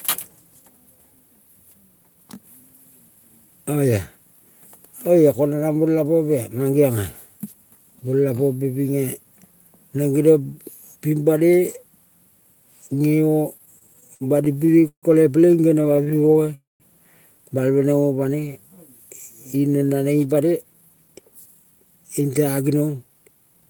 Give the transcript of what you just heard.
oia, oia kona nang bonela pompea ko mangong-a. Bonela pompe pinge neng geniong ping banoi ngemo bani pine kole peleing genema pi boge balve neng opane ing neng naneng ipane ing tea ginang.